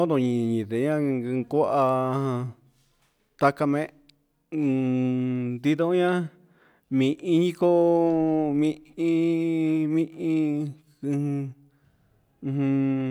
modo iin idea in cuhva tcan mee aan tindoia mihi ñi coo mihin juun ujun